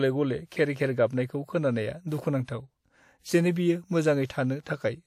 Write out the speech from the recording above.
गले-गले खेर-खेर गाबनायखौ खोनानाया दुखु नांथाव, जेन' बियो मोजाङै थानो थाखाय